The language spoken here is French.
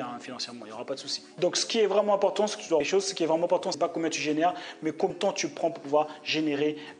hein, financièrement, il n'y aura pas de souci. Donc ce qui est vraiment important, c'est que tu dois quelque chose, ce qui est vraiment important, pas combien tu génères, mais combien de temps tu prends pour pouvoir générer